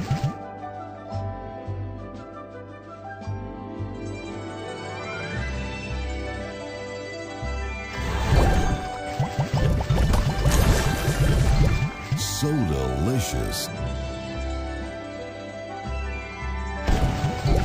so delicious.